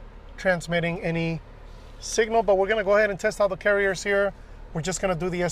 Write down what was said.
transmitting any signal, but we're gonna go ahead and test out the carriers here. We're just gonna do the